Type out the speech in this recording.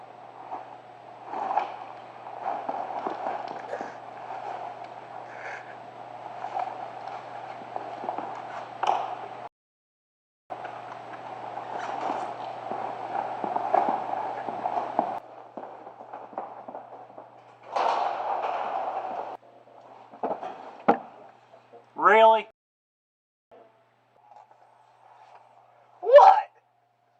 Really? What?